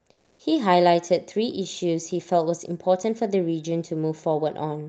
he highlighted three issues he felt was important for the region to move forward on